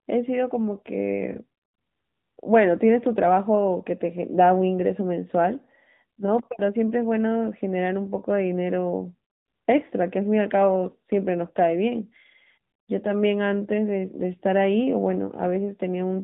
he sido como que, bueno, tienes tu trabajo que te gen- da un ingreso mensual, ¿no? Pero siempre es bueno generar un poco de dinero extra, que al fin y al cabo siempre nos cae bien. Yo también antes de, de estar ahí, o bueno, a veces tenía un